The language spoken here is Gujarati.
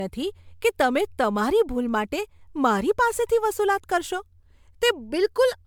નથી કે તમે તમારી ભૂલ માટે મારી પાસેથી વસૂલાત કરશો. તે બિલકુલ